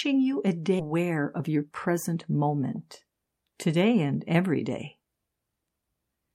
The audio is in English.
you a day aware of your present moment, today and every day.